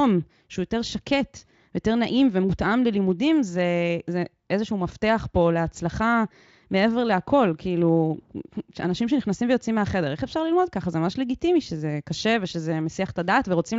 שהוא יותר שקט, יותר נעים ומותאם ללימודים, זה, זה איזשהו מפתח פה להצלחה מעבר להכל. כאילו, אנשים שנכנסים ויוצאים מהחדר, איך אפשר ללמוד ככה? זה ממש לגיטימי שזה קשה ושזה מסיח את הדעת, ורוצים